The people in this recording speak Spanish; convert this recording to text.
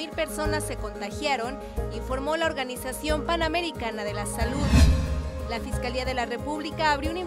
mil personas se contagiaron, informó la Organización Panamericana de la Salud. La Fiscalía de la República abrió una